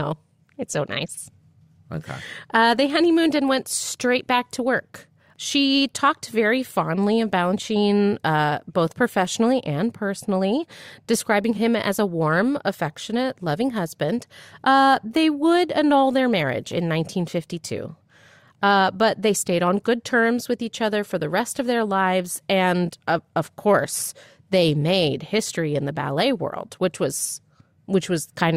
know. It's so nice. Okay. Uh, they honeymooned and went straight back to work. She talked very fondly of Balanchine, uh, both professionally and personally, describing him as a warm, affectionate, loving husband. Uh, they would annul their marriage in 1952. Uh, but they stayed on good terms with each other for the rest of their lives. And of course, they made history in the ballet world, which was which was kind